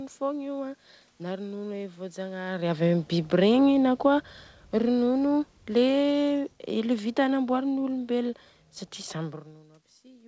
fogna io a, na ronono voajagnahary avy amin'ny biby regny na kôa ronono le vita namboarn'olombelona, satria samby ronono aby si